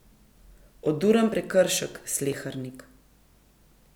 Oduren prekršek, Slehernik.